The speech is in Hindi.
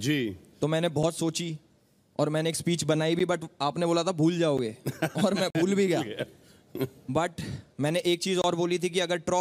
जी तो मैंने बहुत सोची और मैंने एक स्पीच बनाई भी बट आपने बोला था भूल जाओगे और मैं भूल भी गया बट मैंने एक चीज़ और बोली थी कि अगर